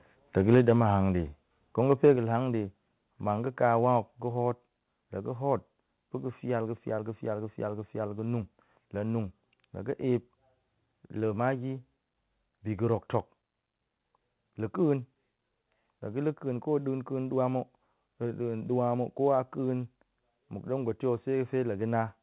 ta̱ ga̱ la̱ ɗem a hanɗe kong ga̱fe ga̱ la̱ hanɗe, mang ga̱ ka wang hook ga̱ hoot, la ga̱ hoot, pa̱ ga̱ fiyal ga̱ fiyal, ga̱ fiyal, ga fiyal, ga̱ fiyal, ga̱ nung, la nung, la ga̱ ep, la̱ magi bi ga̱ rok tok, la̱ ƙeen, la ga̱ la̱ ƙeen ko ɗa̱a̱n duam hok ko a ƙeen muk dangote hoh se fe la ga̱ na,